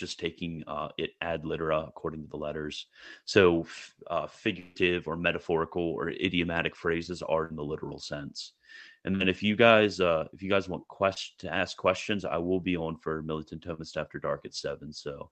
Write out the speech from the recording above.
just taking uh, it ad litera according to the letters. So f- uh, figurative or metaphorical or idiomatic phrases are in the literal sense. And then if you guys uh, if you guys want quest to ask questions, I will be on for Militant Thomist after dark at seven. So